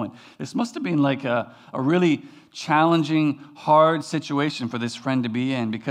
this must have been like a, a really challenging, hard situation for this friend to be in because